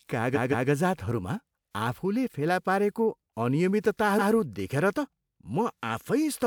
कागजातहरूमा आफूले फेला पारेको अनियमितताहरू देखेर त म आफै